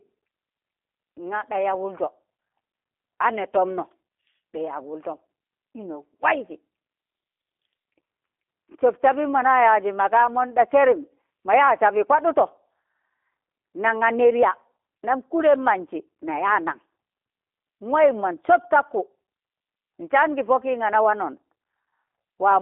nga ɗa ya wụldọ anẹ tọmnọ ɗe yak wụldọm ịnọ waịjị, sọp sabịm mọna yazị magaa mon ɗa sẹrịm mayaa sabị kwaɗụto nanga nịi̱r ya? nam kudẹm mansị na yaa naṇ, n waịm mọn sọptakku n saan kị pọki n gana wanọn wam